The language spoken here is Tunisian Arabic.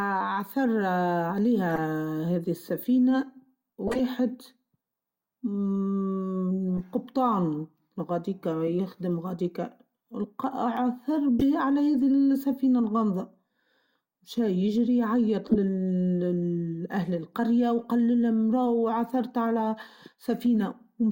عثر عليها هاذي السفينه واحد قبطان غاديكا يخدم غاديكا عثر على هاذي السفينه الغامضه جاي يجري يعيط لللل أهل القرية و قل ل مراو عثرت على سفينه و